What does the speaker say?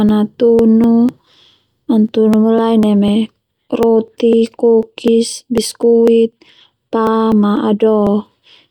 ana tunu ana tunu mulai neme roti kokis biskuit pa ma Ado,